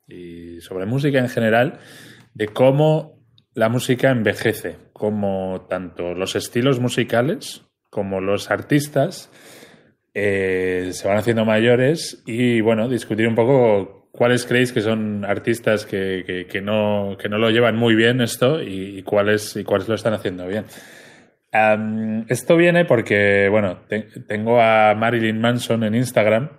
y sobre música en general, de cómo la música envejece, cómo tanto los estilos musicales como los artistas eh, se van haciendo mayores y bueno, discutir un poco cuáles creéis que son artistas que, no, lo llevan muy bien esto y cuáles lo están haciendo bien esto viene porque, bueno, tengo a Marilyn Manson en Instagram,